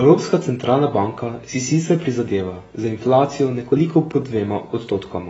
Evropska centralna banka si sicer prizadeva za inflacijo nekoliko pod dvema odstotkoma.